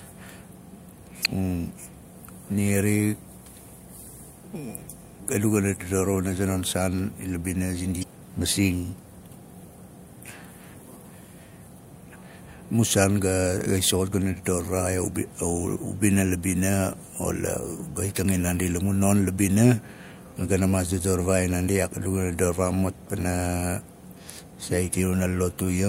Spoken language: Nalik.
nia ari adu gana dodor wana a zanon saan ila bina zindia. Masing a mu saan na i soxot gana dador varaxain a- a ubina ila bina ol a gai tangin naandi la mun non la bina gana maas dodor vara xain naandi iyaak a du gana dador varaxain naand pana saad i wana lotu